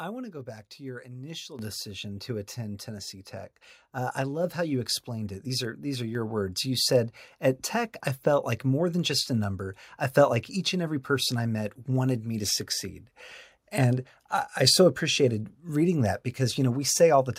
I want to go back to your initial decision to attend Tennessee Tech. Uh, I love how you explained it. These are these are your words. You said at Tech, I felt like more than just a number. I felt like each and every person I met wanted me to succeed. And I, I, so appreciated reading that because, you know, we say all the